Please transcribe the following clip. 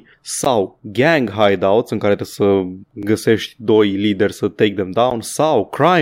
sau gang hideouts în care trebuie să găsești doi lideri să take them down sau crime